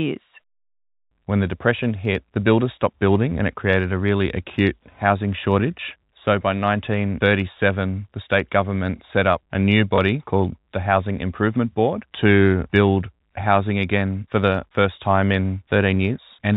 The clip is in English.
years? When the Depression hit, the builders stopped building and it created a really acute housing shortage. So by 1937, the state government set up a new body called the Housing Improvement Board to build housing again for the first time in 13 years. And